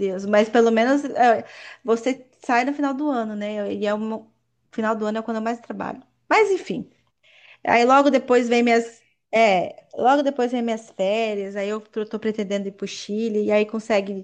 Deus. Mas pelo menos é, você sai no final do ano, né? E é um... final do ano é quando eu mais trabalho. Mas enfim. Aí logo depois vem minhas. É, logo depois vem minhas férias. Aí eu tô tô pretendendo ir pro Chile. E aí consegue